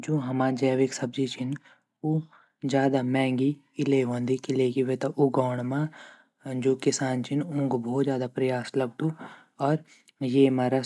जू हमा जैविक सब्ज़ी छीन ऊ ज़्यादा महँगी इल्ले वन्दी क़िले की वे त उगोण म जू किसान छीन ऊँगू भोत ज़्यादा प्रयास लगदू और येमा